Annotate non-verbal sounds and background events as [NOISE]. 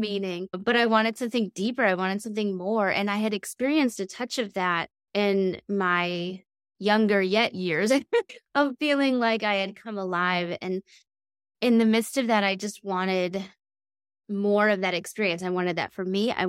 meaning, but I wanted something deeper. I wanted something more. And I had experienced a touch of that in my younger yet years [LAUGHS] of feeling like I had come alive. And in the midst of that, I just wanted more of that experience. I wanted that for me. I